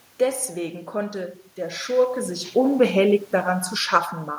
Deswegen konnte der Schurke sich unbehelligt daran zu schaffen